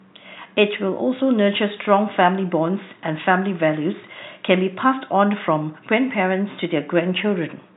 it will also nurture strong family bonds and family values can be passed on from grandparents to their grandchildren